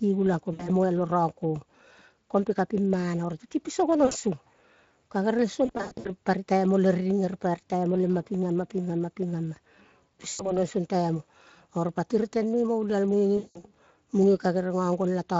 ti gulong ko moialorang kong. Kompe kapim mana. Oro teti piso gonong song. Ka gerel song pari pel, pari taimo le riring ere pari taimo le ma pingama, pingama, pingama. Piso gonong song taimo. Oro pati reteng noi mo olialmoi ngeveng munge ka gere ngang gol a